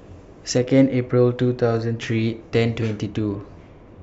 Second April two thousand three ten twenty two